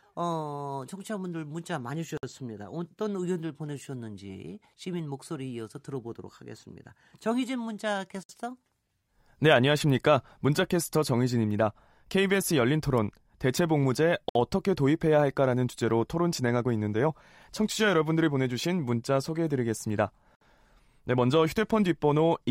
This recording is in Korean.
어, 청취자분들 문자 많이 주셨습니다. 어떤 의견들 보내주셨는지 시민 목소리 이어서 들어보도록 하겠습니다. 정희진 문자 캐스터? 네, 안녕하십니까. 문자 캐스터 정희진입니다. KBS 열린 토론 대체 복무제 어떻게 도입해야 할까라는 주제로 토론 진행하고 있는데요. 청취자 여러분들이 보내주신 문자 소개해드리겠습니다. 네, 먼저 휴대폰 뒷번호